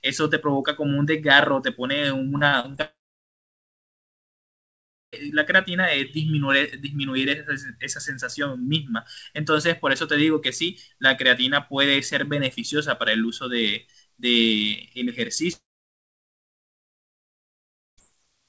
eso te provoca como un desgarro, te pone una, un es, la creatina es disminuir, disminuir esa, esa sensación misma. Entonces, por eso te digo que sí, la creatina puede ser beneficiosa para el uso de, de el ejercicio,